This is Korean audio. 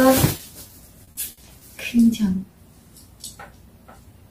인천